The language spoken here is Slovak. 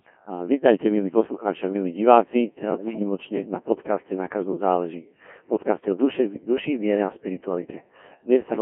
A vitajte, milí poslucháči a milí diváci, teraz výnimočne na podcaste Na každom záleží. Podcaste o duše, duši, viere a spiritualite. Dnes sa